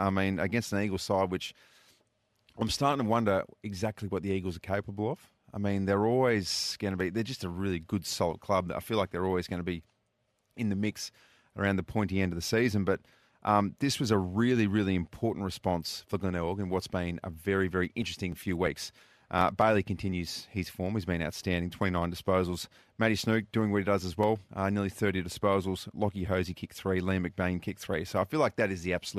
I mean, against an Eagles side which. I'm starting to wonder exactly what the Eagles are capable of. I mean, they're always going to be, they're just a really good, solid club. I feel like they're always going to be in the mix around the pointy end of the season. But um, this was a really, really important response for Glenelg in what's been a very, very interesting few weeks. Uh, Bailey continues his form. He's been outstanding 29 disposals. Matty Snook doing what he does as well, uh, nearly 30 disposals. Lockie Hosey kick three, Liam McBain kick three. So I feel like that is the absolute